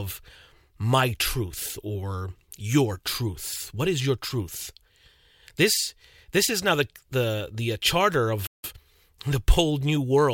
of my truth or your truth. What is your truth? This this is now the the the uh, charter of the bold new world